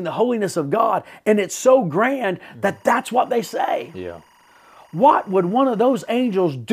the holiness of God, and it's so grand mm-hmm. that that's what they say. Yeah. What would one of those angels do